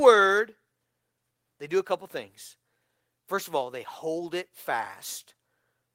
word, they do a couple things. First of all, they hold it fast